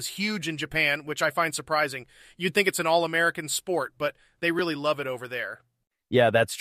is huge in Japan, which I find surprising. You'd think it's an all American sport, but they really love it over there. Yeah, that's